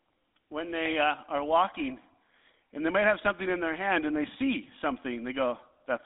When they uh, are walking and they might have something in their hand and they see something, they go, that's